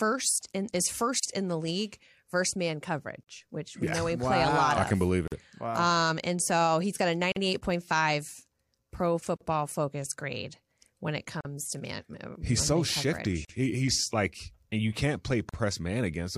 first in, is first in the league first man coverage, which we yeah. know we wow. play a lot. Of. I can believe it. Wow. Um, and so he's got a 98.5 Pro Football Focus grade when it comes to man. Uh, he's so shifty. He, he's like, and you can't play press man against